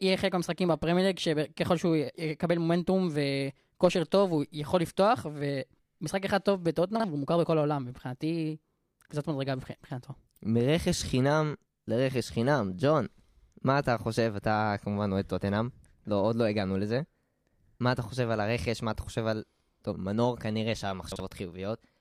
חלק מהמשחקים בפרמיילג, שככל שהוא יקבל מומנטום וכושר טוב, הוא יכול לפתוח, ו... משחק אחד טוב בטוטנאם, והוא מוכר בכל העולם, מבחינתי, קצת מדרגה מבחינתו. מרכש חינם לרכש חינם, ג'ון, מה אתה חושב? אתה כמובן אוהד טוטנאם, לא, עוד לא הגענו לזה. מה אתה חושב על הרכש? מה אתה חושב על... טוב, מנור כנראה שהמחשבות חיוביות.